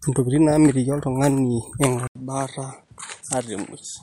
intokitin naamitiki oltung'ani eing'oru baata ata emwei